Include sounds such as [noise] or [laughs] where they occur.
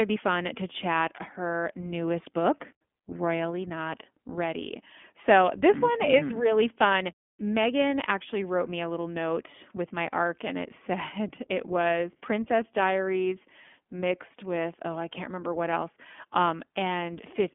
it'd be fun to chat her newest book, Royally Not Ready. So this mm-hmm. one is mm-hmm. really fun. Meghan actually wrote me a little note with my arc, and it [laughs] said it was Princess Diaries mixed with oh i can't remember what else um and 50